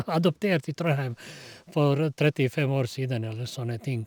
adoptert i Trondheim for trettifem år siden, eller sånne ting.